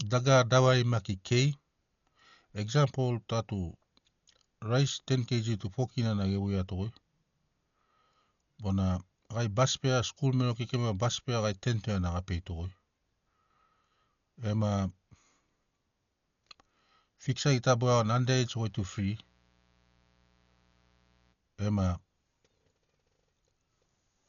dagara davari maki kei eksampol ta tu rais ten kg for kina na ge voiatogoi bona gai bas fea sikuli mero kekema bas feat u ten toea nag a feito goi ema fiksa gita bo iagoni anda eids goitu fri ema